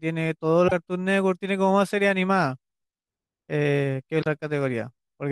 tiene todo Cartoon Network, tiene como más serie animada eh, que otras categorías. Porque